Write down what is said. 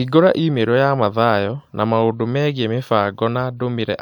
Hĩngũra i-mīrū ya Mathayo na maũndũ megiĩ mĩbango na ndũmĩre